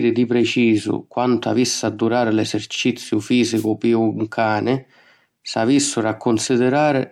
di precisu quantu avissi a durari l'eserciziu fìsicu pi un cani, s'avìssiru a cunsidirari